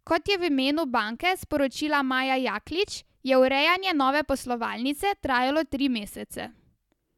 Kot je v imenu banke sporočila Maja Jaklič, je urejanje nove poslovalnice trajalo tri mesece.